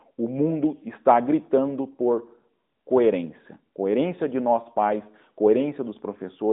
O mundo está gritando por coerência. Coerência de nós pais, coerência dos professores,